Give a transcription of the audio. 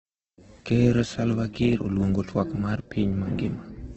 Ker Salva Kiir oluongo twak mar piny mangima